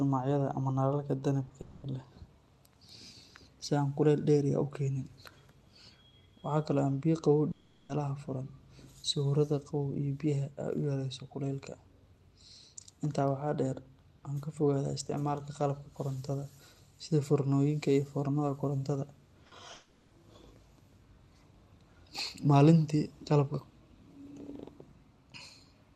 shumacyada ama nalalka danabka leh si aan kulayl dheeri ah u keenin. Waxaa kale oo aan biyo qaboow meelaha furan si huurada qabow ee biyaha ay u yareyso kulaylka. Intaa waxaa dheer, waxaan ka fogaadaa isticmaalka qalabka korontada sida foornooyinka iyo foornada korontada maalintii